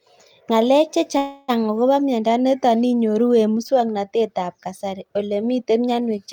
Ng'alek chechang' akopo miondo nitok inyoru eng' muswog'natet ab kasari ole mito mianwek che